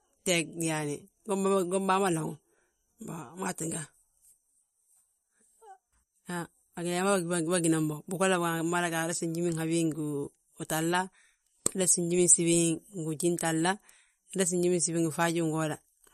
teg yaale, ggom bâa ma laŋu. Wi maa ttínga, a gilee ma bâginan mbo bigolla bà, mada ga a resi njminhabi ngu utahla, bigolla resi njiminsibi ngi ujintahla, resi njiminsibi ngi faajingooda